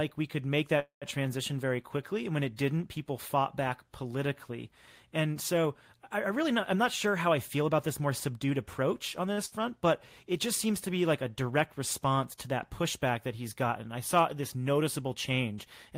like we could make that transition very quickly. And when it didn't, people fought back politically. And so I, really not, I'm not sure how I feel about this more subdued approach on this front, but it just seems to be like a direct response to that pushback that he's gotten. I saw this noticeable change, and